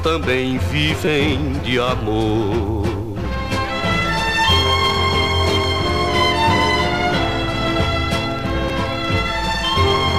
também vivem de amor.